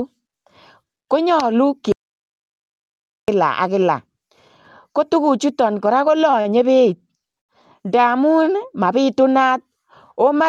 konyolu kila ak kila, ko tukuchuton kora kolonye Beit ndamun mabitunat oo